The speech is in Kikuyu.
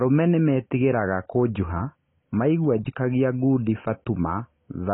nĩ metigĩ raga kũjuha maigwa njikagia ngundi Batũma